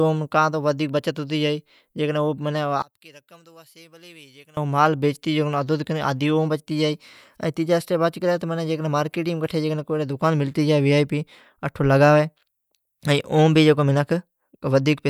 ودھیک بچت ھتی جائی۔ آپکی رقم پلی رھی۔ آدھی اوم بچتی جائی۔ تیجا ھا تو کو دکان ملتی جا تو لگاوی۔ اوم ودھیک